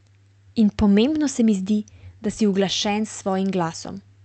In pomembno se mi zdi, da si uglašen s svojim glasom.